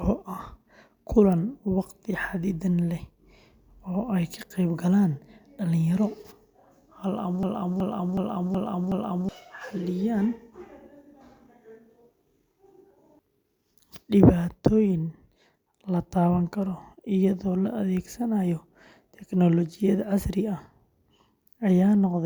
oo ah kulan wakhti xaddidan leh oo ay ka qayb galaan dhalinyaro hal-abuur xalliyaan dhibaatooyin la taaban karo iyadoo la adeegsanayo tignoolajiyad casri ah, ayaa noqday